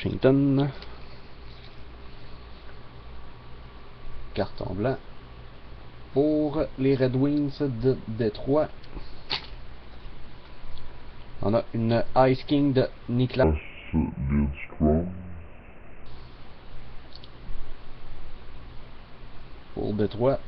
Washington. carton blanc pour les Red Wings de Détroit. On a une Ice King de Niklas Lidstrom. Pour Détroit.